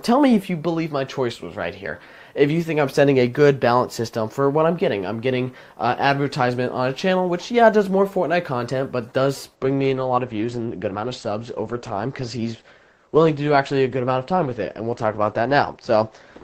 tell me if you believe my choice was right here if you think I'm sending a good balance system for what I'm getting. I'm getting uh, advertisement on a channel, which, yeah, does more Fortnite content, but does bring me in a lot of views and a good amount of subs over time because he's willing to do actually a good amount of time with it. And we'll talk about that now. So